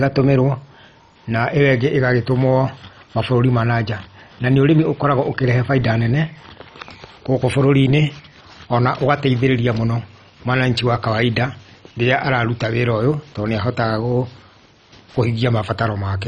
ĩgatũmĩrwo, na ĩyo ĩngĩ ĩgagĩtũmwo mabũrũri ma na nja. Na nĩ ũrĩmi ũkoragwo ũkĩrehe bainda nene gũkũ bũrũri-inĩ, ona ũgateithĩrĩria mũno mwananchi wa kawainda rĩrĩa araruta wĩra ũyũ tondũ nĩahotaga kũhingia mabataro make.